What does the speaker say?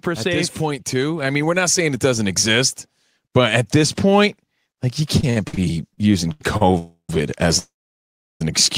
at safe, at this point too, I mean, we're not saying it doesn't exist, but at this point. Like you can't be using COVID as an excuse. Yeah. How about Jeff